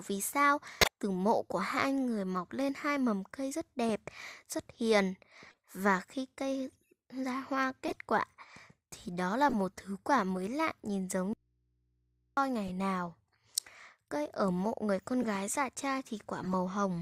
vì sao từ mộ của hai người mọc lên hai mầm cây rất đẹp rất hiền và khi cây ra hoa kết quả thì đó là một thứ quả mới lạ nhìn giống roi ngày nào cây ở mộ người con gái già dạ cha thì quả màu hồng